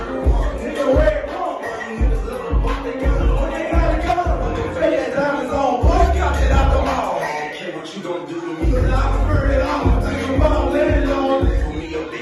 she gon' do to me. Cause I'm afraid that I'm gonna on. me, a